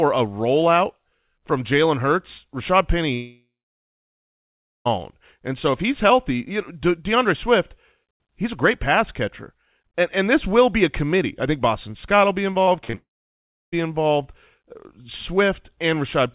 for a rollout from Jalen Hurts, Rashaad Penny, gone. And so if he's healthy, you know, De- D'Andre Swift, he's a great pass catcher and and this will be a committee. I think Boston Scott will be involved. Kenny be involved. Swift and Rashaad